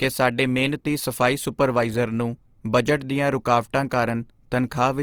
ਕਿ ਸਾਡੇ ਮਿਹਨਤੀ ਸਫ਼ਾਈ ਸੁਪਰਵਾਈਜ਼ਰ ਨੂੰ ਬਜਟ ਦੀਆਂ ਰੁਕਾਵਟਾਂ ਕਾਰਨ ਤਨਖਾਹ